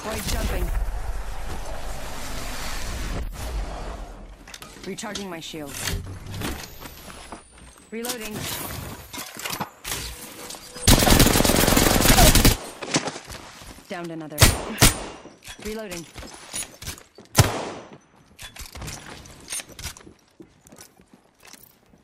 Recharging my shield. Reloading. Downed another. Reloading.